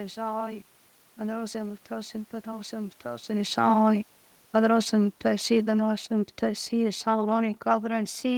saã foo ye kadara wussu ye murta wussu kadara wussu ye murta wussu ye saã foo kadara wussu ye murta yîsii kadara wussu ye murta yîsii sa foo. Kadara yîsii